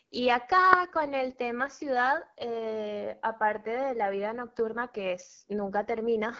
Y acá con el tema ciudad, eh, aparte de la vida nocturna que es, nunca termina,